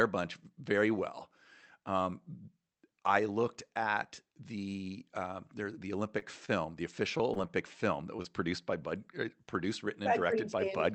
Bunch very well. Um, I looked at the uh, the Olympic film, the official Olympic film that was produced by Bud, er, produced, written, and directed by Bud